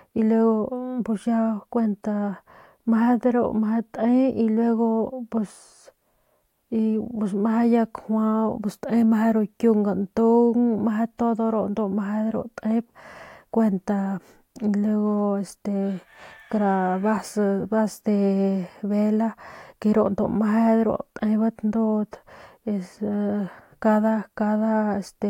meje kunta de ru meje te y ya meje kjua ru kiung gantung meje ru ndu meje de ru tep kuenta y luego kara basa vas de vele de ru ndujuy meje ru tebat ndudat es cada este.